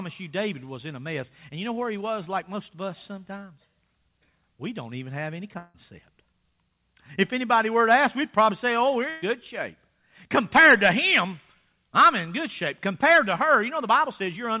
you, David was in a mess. And you know where he was, like most of us sometimes? We don't even have any concept. If anybody were to ask, we'd probably say, oh, we're in good shape. Compared to him, I'm in good shape. Compared to her, you know, the Bible says you're